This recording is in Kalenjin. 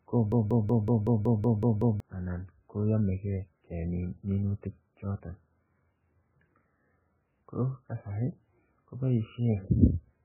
komuche anan koyomegee kemin minutik choton. Ko kasari ko boishen